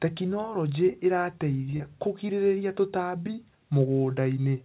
Tekinologĩ ĩrateithia kũgirĩrĩria tũtambi mũgũndainĩ.